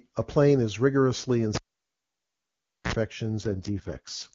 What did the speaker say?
a plane is rigorously imperfections and defects.